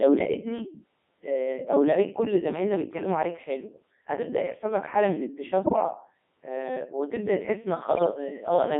لو لقيتني آه، او لقيت كل زمايلنا بيتكلموا عليك حلو هتبدأ يحصل لك حالة من التشبع آه، وتبدأ تحس انك خلاص اه آه، انا